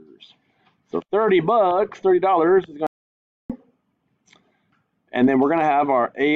So 30 bucks, $30 is going and then we're going to have our